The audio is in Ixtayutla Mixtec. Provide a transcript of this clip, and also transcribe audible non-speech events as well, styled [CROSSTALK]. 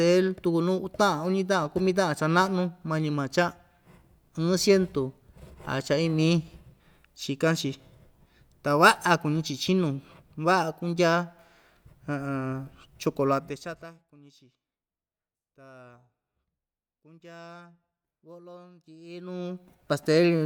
pastel tuku nuu uu taꞌan uñi taꞌan kumi taꞌan cha naꞌnu mañi maa cha ɨɨn cientu a cha iin mii chikan‑chi ta vaꞌa kuñi‑chi chiñu vaꞌa kundya [HESITATION] chocolate chata kuñi‑chi ta kundya boꞌlo ndɨꞌɨ nuu pastel